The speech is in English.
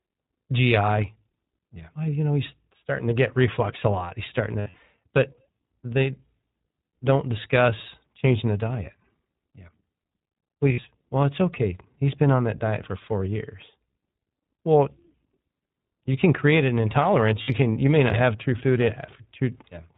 GI. Yeah. Well, you know, he's starting to get reflux a lot. He's starting to, but they don't discuss changing the diet. Yeah. Well, he's, well, it's okay. He's been on that diet for four years. Well, you can create an intolerance. You can you may not yeah. have true food eh, true, yeah.